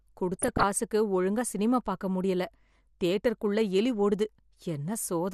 குடுத்த காசுக்கு ஒழுங்கா சினிமா பாக்க முடியல, தியேட்டர் குள்ள எலி ஓடுது, என்ன சோதன.